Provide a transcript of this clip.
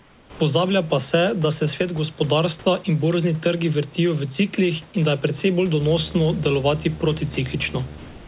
Pozablja pa se, da se svet, gospodarstva in borzni trgi vrtijo v ciklih in da je precej bolj donosno delovati proticiklično.